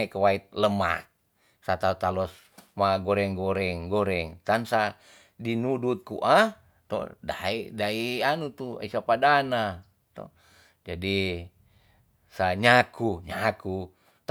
he kowait lemah sa ta ta los ma goreng goreng goreng tan sa di nudut ku a to dae dae anu tu ei sapa dana toh jadi sa nyaku- nyaku